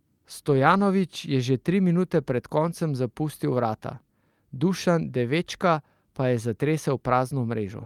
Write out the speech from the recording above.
Stojanovič je že tri minute pred koncem zapustil vrata, Dušan Devečka pa je zatresel prazno mrežo.